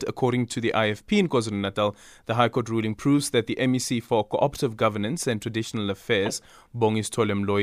According to the IFP in KwaZulu Natal, the High Court ruling proves that the MEC for Cooperative Governance and Traditional Affairs, Bongi Sithole-Moloi,